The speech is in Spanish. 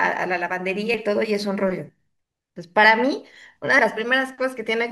a, a la lavandería y todo, y es un rollo. Entonces, para mí, una de las primeras cosas que tiene